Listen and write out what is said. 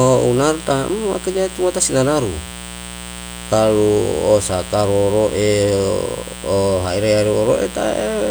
mo unaru tam akhirnya tumata si nanaru. Kalu osaka roro'e yo ohaere ya oro roe tae